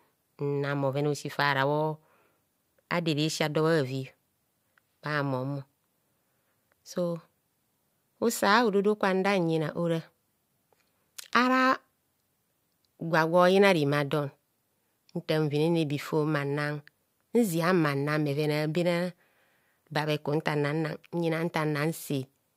mmanan bhoven a'osi farabho ado eresi ado bhavi bhamom. So husa hududu kwa ndan yina ora ara gwa gwoyina reme adon ntan vinene bifo mana nzia mmana bheven abenana ba bheku ntanana nyina nta nan se